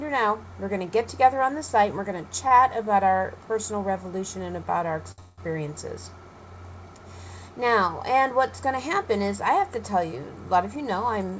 now. We're going to get together on the site and we're going to chat about our personal revolution and about our experiences. Now, and what's going to happen is I have to tell you, a lot of you know I'm